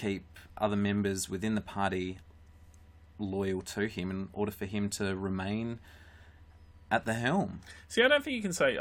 keep other members within the party loyal to him in order for him to remain at the helm. See, I don't think you can say,